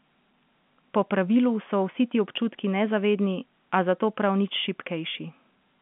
Po pravilu so vsi ti občutki nezavedni, a zato prav nič šibkejši.